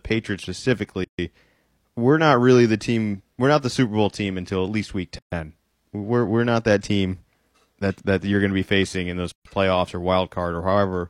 Patriots specifically. We're not really the team. We're not the Super Bowl team until at least Week Ten. We're we're not that team that that you're going to be facing in those playoffs or wild card or however